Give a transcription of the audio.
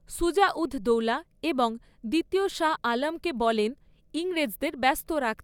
সুজা উদ দৌলা এবং দ্বিতীয় শাহ আলমকে বলেন ইংরেজদের ব্যস্ত